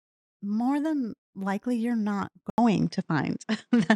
More than likely, you're not going to find that